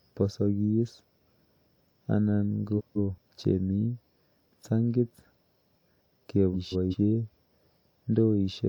anan ko chemi tankit keboishe ndoishek